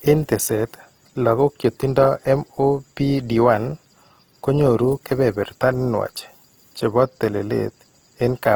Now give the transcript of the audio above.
En teeset, lagok chetindo MOPD1 konyooru keberberta nenwatch chebo telelet en